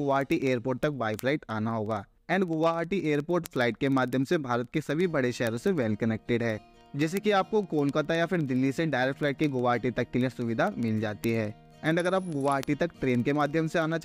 Guwahati airport तक by flight आना होगा एंड गुवाहाटी एयरपोर्ट फ्लाइट के माध्यम से भारत के सभी बड़े शहरों से वेल कनेक्टेड है जैसे कि आपको कोलकाता या फिर दिल्ली से डायरेक्ट फ्लाइट की गुवाहाटी तक के लिए सुविधा मिल जाती है एंड अगर आप गुवाहाटी तक ट्रेन के माध्यम से आना